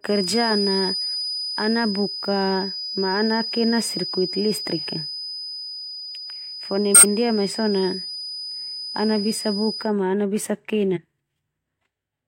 kerja na ana buka ma ana kena sirkuit lisrik a. Fo neme ndia mai so na ana bisa buka ma ana bisa kenan